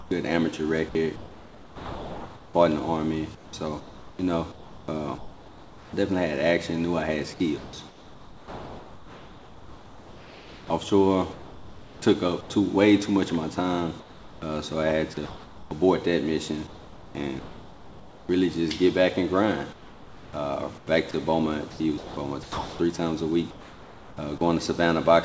good amateur record, uh, fought in the army, so you know, uh, I definitely had action, knew I had skills. Uh, offshore took up too way too much of my time, uh, so I had to abort that mission and really just get back and grind. Uh, back to Beaumont to Houston, Beaumont to Houston, three times a week uh, going to Savannah Boxing